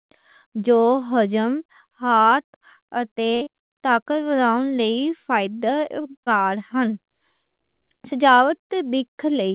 جو ہضم، ہارٹ اتے طاقت بناون لئی فائدہ مند ہن۔ سجاوٹ لئی